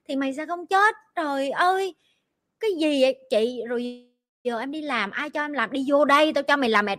thì mày sẽ không chết trời ơi cái gì vậy chị rồi giờ em đi làm ai cho em làm đi vô đây tao cho mày làm